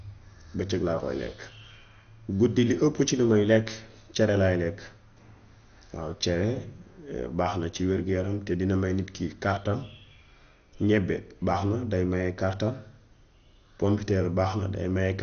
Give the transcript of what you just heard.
bëccëg laa koy lekk. Guddi li ëpp ci li may lekk cere laay lekk. Waaw cere baax na ci wér-gi-yaram te dina may nit ko kartan, ñebbe baax na day maye kartan, pombiteer baax na day maye